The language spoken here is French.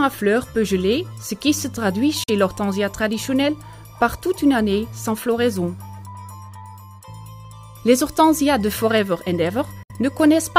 à fleurs peut geler, ce qui se traduit chez l'hortensia traditionnelle par toute une année sans floraison. Les hortensias de Forever and Ever ne connaissent pas